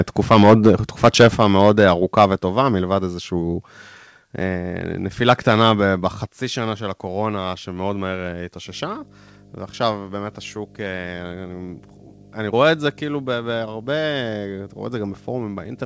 תקופה מאוד, תקופת שפע מאוד ארוכה וטובה, מלבד איזשהו... אה, נפילה קטנה בחצי שנה של הקורונה, שמאוד מהר אה, התאוששה. ועכשיו באמת השוק, אה, אני, אני רואה את זה כאילו בהרבה, אתה רואה את זה גם בפורומים באינטרנט,